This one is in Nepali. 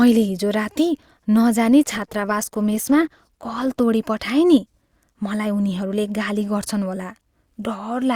मैले हिजो राती नजानी छात्रावासको मेसमा कल तोडिपठाएँ नि। मलाई उनीहरूले गाली गर्छन् होला। डर